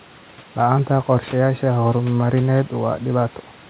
La'aanta qorshayaasha horumarineed waa dhibaato.